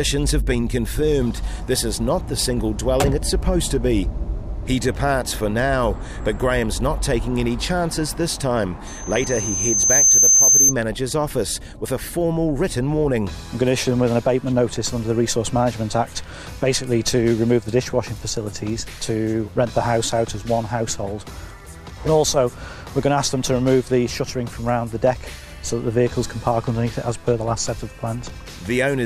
suspicions have been confirmed. This is not the single dwelling it's supposed to be. He departs for now, but Graham's not taking any chances this time. Later, he heads back to the property manager's office with a formal written warning. I'm going to issue them with an abatement notice under the Resource Management Act, basically to remove the dishwashing facilities, to rent the house out as one household. And also, we're going to ask them to remove the shuttering from round the deck so that the vehicles can park underneath it as per the last set of plans. The owners